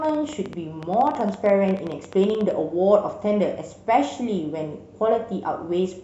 should be more transparent in explaining the award of tender especially when quality outweighs